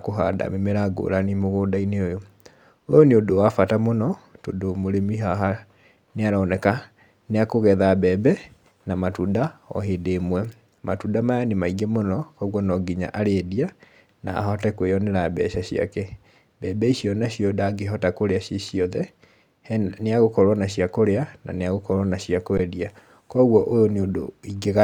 kũhanda mĩmera ngũrani mũgũnda-inĩ ũyũ. Ũyũ nĩ ũndũ wa bata mũno tondũ mũrĩmi haha nĩ aroneka nĩ akũgetha mbembe na matunda o hĩndĩ ĩmwe. Matunda maya nĩ maingĩ mũno, koguo no nginya arĩendia na ahote kwĩyonera mbeca ciake. Mbembe icio nacio ndangĩhota kũrĩa ciĩ ciothe, nĩ agũkorwo na cia kũrĩa na na nĩ agũkorwo na cia kwendia. Koguo ũyũ nĩ ũndũ